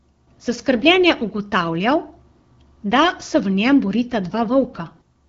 Zaskrbljen je ugotavljal, da se v njem borita dva volka.